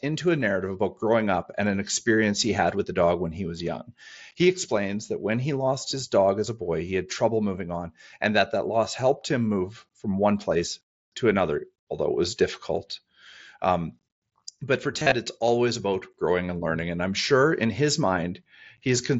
into a narrative about growing up and an experience he had with the dog when he was young. He explains that when he lost his dog as a boy, he had trouble moving on, and that that loss helped him move from one place to another, although it was difficult. Um, but for Ted, it's always about growing and learning. And I'm sure in his mind, he is